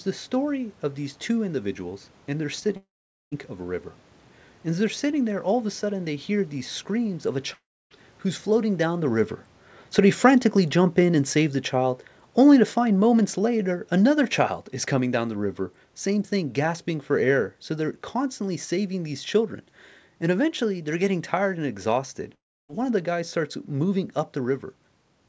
the story of these two individuals, and they're sitting bank of a river. And as they're sitting there, all of a sudden they hear these screams of a child who's floating down the river. So they frantically jump in and save the child, only to find moments later another child is coming down the river, same thing, gasping for air. So they're constantly saving these children. And eventually they're getting tired and exhausted. And one of the guys starts moving up the river.